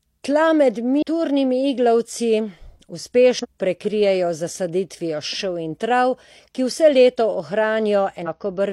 Tla med miniaturnimi iglavci uspešno prekrijemo z zasaditvijo šašev in trav, ki vse leto ohranijo enako